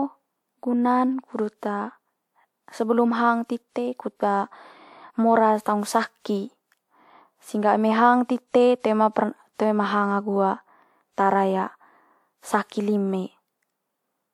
guna'n kudut sebelum hang tite kut mora's taung saki. Sehingga eme hang tite toe ma toe ma hang agu tara saki lime.